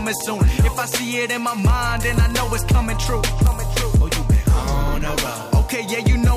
soon. If I see it in my mind, then I know it's coming true or oh, you been on a roll. Okay, yeah, you know